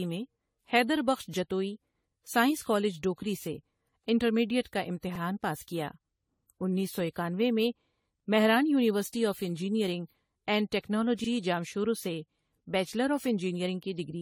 میں Haider Bakhsh Jatoi science college Dokri سے intermediate کا امتحان پاس کیا انیس سو اکانوے میں Mehran university of engineering and technology Jamshoro سے بیچلر آف انجینئرنگ کی ڈگری